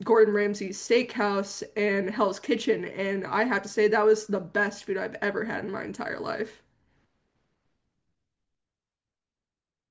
Gordon Ramsay's Steakhouse and Hell's Kitchen, and I have to say that was the best food I've ever had in my entire life.